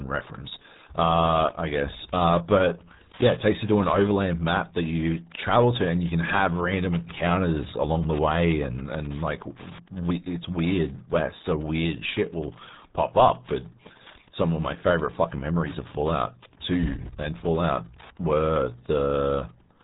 reference, uh, I guess. Uh, but yeah, it takes you to an overland map that you travel to, and you can have random encounters along the way, and and like we, it's weird west, so weird shit will pop up. But some of my favorite fucking memories of Fallout Two and Fallout were the